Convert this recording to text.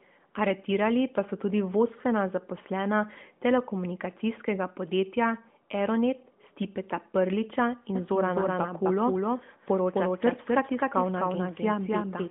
Aretirali pa so tudi vodstvena zaposlena telekomunikacijskega podjetja Eronet Stipeta Prlića in Zorana Bakulo, poroča srbska tiskovna agencija Beta.